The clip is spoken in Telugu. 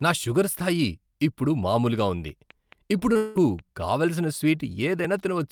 నా షుగర్ స్థాయి ఇప్పుడు మామూలుగా ఉంది, ఇప్పుడు నాకు కావలసిన స్వీట్ ఏదైనా తినవచ్చు